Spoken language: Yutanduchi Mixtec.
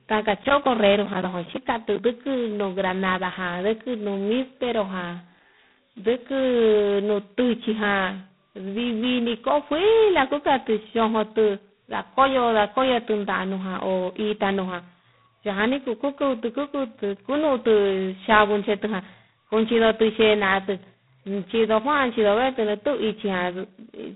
Taka chokonrero takan xhika tutu no'o granada, kanduku mispero ján nduku tuchi nuu tuchi ján, vivili kujuila tukanichón motuu ndakoyo ndakoyo tunda'a anujan ho itanuu ján yaniku ku kutu ku kutu kunutu xhavonijan kuxhido nuu yenantu, ndinojuan xhinoyete na'a tuu ichijan